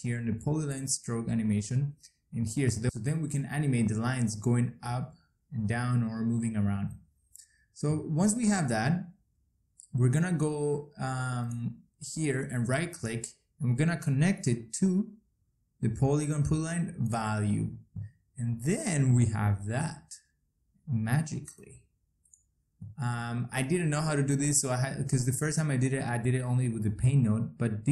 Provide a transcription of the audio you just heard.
here in the polyline stroke animation in here. So, so then we can animate the lines going up and down or moving around. So once we have that, we're gonna go um, here and right click and we're gonna connect it to the polygon polyline value. And then we have that magically. Um, I didn't know how to do this, so I had because the first time I did it, I did it only with the paint node. But